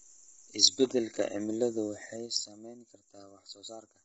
Isbeddelka cimiladu waxay saameyn kartaa wax soo saarka.